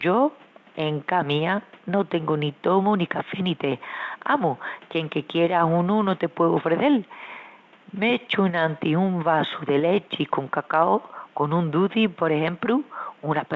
yo, encá mía, no tengu ni tomu ni café ni té, amus qu'enque quieras unu no te pueu ofrecel. M'echu enantis un vasu de lechi con cacau con un duci, por exempru, una